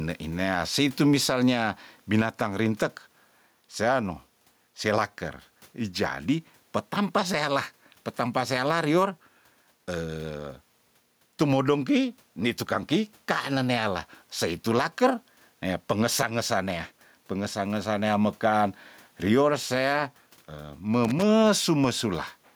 ineah seit misalnya binatang rintek seano selaker ijadi petampa sealah petampa sealah rior tumodong ki nitu kang ki kanen neala seitu laker eh pengesah ngesah neah pengesah ngesah neah mekan rior sea memesu mesula.